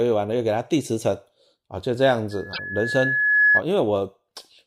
月完了又给他递辞呈，啊，就这样子人生啊，因为我